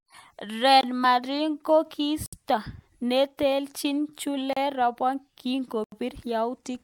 Real Madrid kokiisto neteleljin Julen Lopetegu kingobit yautik.